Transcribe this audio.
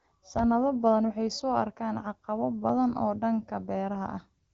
Sanado badan, wuxuu soo arkay caqabado badan oo dhanka beeraha ah.